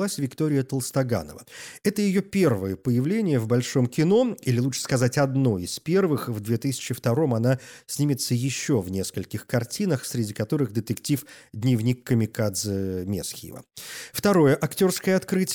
Виктория Толстоганова. Это ее первое появление в большом кино, или лучше сказать, одно из первых. В 2002 она снимется еще в нескольких картинах, среди которых детектив «Дневник камикадзе Месхиева». Второе актерское открытие